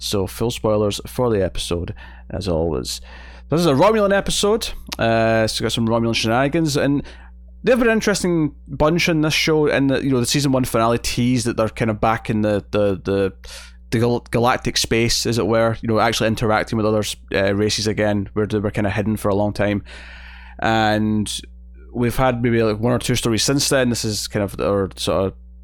So, full spoilers for the episode, as always. This is a Romulan episode, uh, so got some Romulan shenanigans, and they've been an interesting bunch in this show. And you know, the season one finale teased that they're kind of back in the the the the gal- galactic space, as it were, you know, actually interacting with other uh, races again, where they were kind of hidden for a long time. And we've had maybe like one or two stories since then. This is kind of our sort of